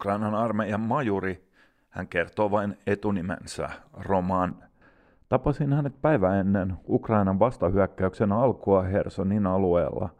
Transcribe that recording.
Ukrainan armeijan majuri. Hän kertoo vain etunimensä, Roman. Tapasin hänet päivä ennen Ukrainan vastahyökkäyksen alkua Hersonin alueella.